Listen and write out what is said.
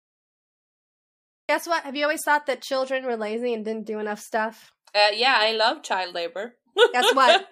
Guess what? Have you always thought that children were lazy and didn't do enough stuff? Uh, yeah, I love child labor. Guess what?